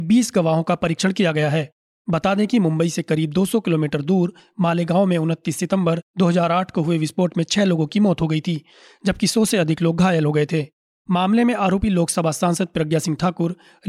20 गवाहों का परीक्षण किया गया है बता दें कि मुंबई से करीब 200 किलोमीटर दूर मालेगांव में उनतीस सितंबर 2008 को हुए विस्फोट में छह लोगों की मौत हो गई थी जबकि सौ से अधिक लोग घायल हो गए थे मामले में आरोपी लोकसभा सांसद प्रज्ञा सिंह ठाकुर